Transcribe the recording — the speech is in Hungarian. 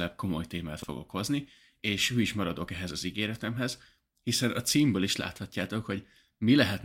komoly témát fogok hozni, és hű is maradok ehhez az ígéretemhez, hiszen a címből is láthatjátok, hogy mi lehetne